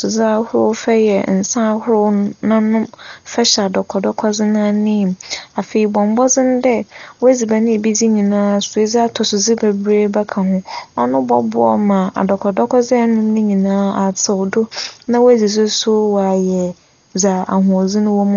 ahorow fa yɛ nsa ahorow na nom fahyɛ adͻkͻdͻkͻdze anan mu. Afei bͻ mbͻdzen dɛ w'edziban a ebedzi no nyinara so edze atͻsodze beberee bɛka ho. ͻno bͻboa wo ma adͻkͻdͻkͻdze a enom nyinara atsew do na w'edzidzi so ayɛ dza ahoͻdzen wͻ mu